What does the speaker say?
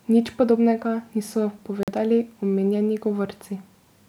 Nič podobnega niso povedali omenjeni govorci.